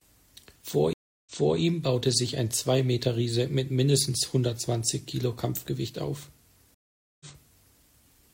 Vor ihm baute sich ein Zwei-Meter-Riese mit mindestens hundertzwanzig Kilo Kampfgewicht auf.